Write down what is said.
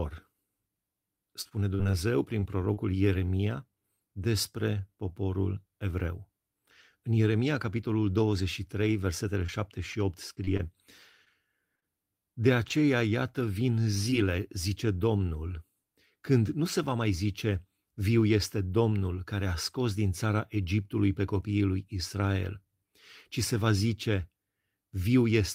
lor. Spune Dumnezeu prin prorocul Ieremia despre poporul evreu. În Ieremia, capitolul 23, versetele 7 și 8 scrie De aceea, iată, vin zile, zice Domnul, când nu se va mai zice, viu este Domnul care a scos din țara Egiptului pe copiii lui Israel, ci se va zice, viu este